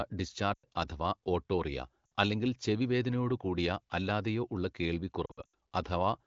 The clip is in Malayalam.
ഡിസ്ചാർജ് അഥവാ ഓട്ടോറിയ, അല്ലെങ്കിൽ ചെവി വേദനയോട് കൂടിയോ അല്ലാതെയോ ഉള്ള കേൾവിക്കുറവ് അഥവാ